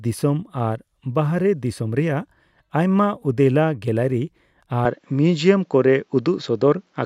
ᱫᱤᱥᱚᱢ ᱟᱨ ᱵᱟᱦᱨᱮ ᱫᱤᱥᱚᱢ ᱨᱮᱭᱟᱜ ᱟᱭᱢᱟ ᱩᱫᱮᱞᱟ ᱜᱮᱞᱟᱨᱤ ᱟᱨ ᱢᱤᱭᱩᱡᱤᱭᱟᱢ ᱠᱚᱨᱮ ᱩᱫᱩᱜ ᱥᱚᱫᱚᱨ